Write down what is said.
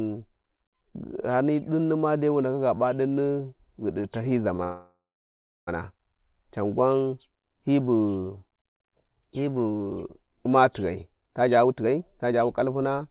ghingin ghani dinni madai wu ndaka ga p`a tinni ghidi tahyi zamana, can gwan hibu hibu u'ma tighai ta zhawu tig hai ta ghawu kalpuna